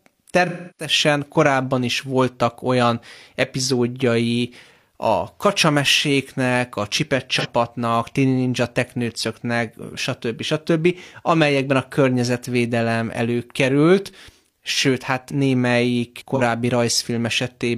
természetesen korábban is voltak olyan epizódjai, a kacsamesséknek, a csipet csapatnak, tini ninja teknőcöknek, stb. stb., amelyekben a környezetvédelem előkerült, sőt, hát némelyik korábbi rajzfilm esetében